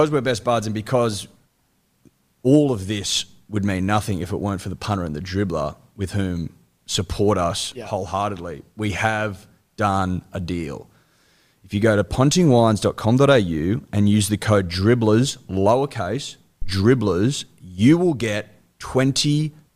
we're best buds and because all of this would mean nothing if it weren't for the punter and the dribbler with whom support us yeah. wholeheartedly, we have done a deal. If you go to pontingwines.com.au and use the code dribblers, lowercase, dribblers, you will get 20%